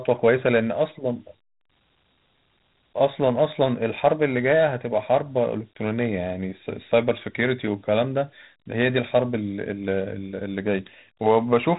خطوه كويسه لان اصلا اصلا اصلا الحرب اللي جايه هتبقى حرب الكترونيه يعني الس- السايبر سيكيورتي والكلام ده ده هي دي الحرب ال- ال- ال- اللي جايه وبشوف